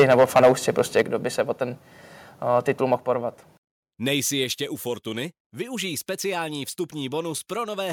nebo fanoušci prostě, kdo by se o ten o, titul mohl porvat. Nejsi ještě u Fortuny? Využij speciální vstupní bonus pro nové